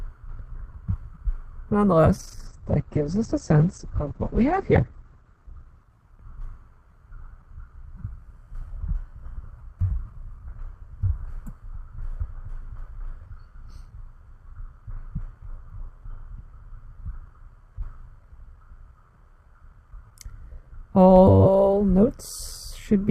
Nonetheless, that gives us a sense of what we have here. All notes should be